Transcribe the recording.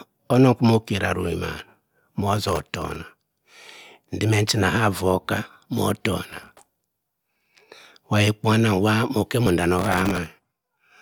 onong kwa omo okeri arukmaan ndime nchina ka va okaa' wa ka ekpon a nnam moki emmon dami ohama-e,